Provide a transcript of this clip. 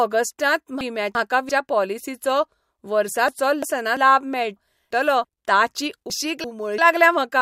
ऑगस्टांत म्हाका विम्याच्या पॉलिसीचो वर्सासनाचो लाब मेळटलो ताची उमळशीक लागल्या म्हाका.